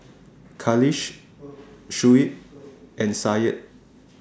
Khalish Shuib and Syed